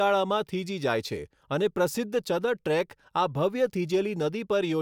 શિયાળામાં થીજી જાય છે અને પ્રસિદ્ધ ચદર ટ્રેક આ ભવ્ય થીજેલી નદી પર